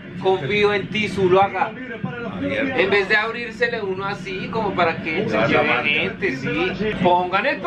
Confío en ti, Zuluaga. En vez de abrírsele uno así, como para que se lleve gente, sí. Pongan el